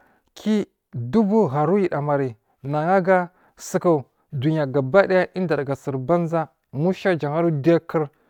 kiyi dubu harowo yudaw mari nagu ha suku duya gabadaya udiyyari ga suri bariza musha jan ara duyi arkur